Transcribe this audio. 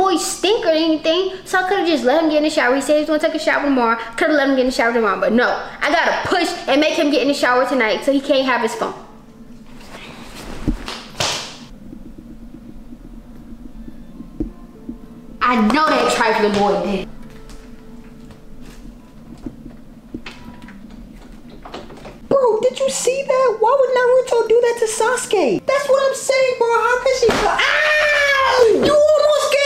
boy stink or anything, so I could have just let him get in the shower. He said he's going to take a shower tomorrow. Could have let him get in the shower tomorrow, but no. I got to push and make him get in the shower tonight so he can't have his phone. I know that the boy Bro, did you see that? Why would Naruto do that to Sasuke? That's what I'm saying, bro. How could she? Ah! You almost gave